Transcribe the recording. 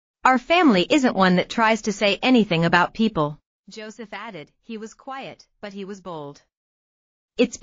Our family isn't one that tries to say anything about people. Joseph added, he was quiet, but he was bold. It's